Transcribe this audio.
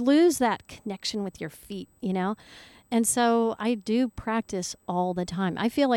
lose that connection with your feet. You know, and so I do practice all the time. I feel like